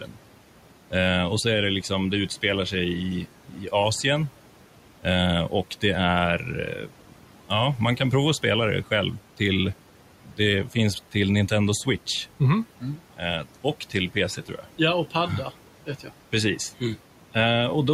Eh, och så är det liksom, det utspelar sig i, i Asien. Eh, och det är, eh, ja, man kan prova att spela det själv till, det finns till Nintendo Switch. Mm. Eh, och till PC tror jag. Ja, och padda, vet jag. Precis. Mm. Uh, och